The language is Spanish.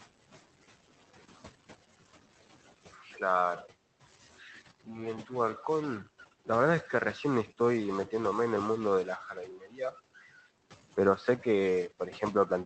claro. Y en tu balcón, la verdad es que recién estoy metiéndome en el mundo de la jardinería, pero sé que, por ejemplo, plantitas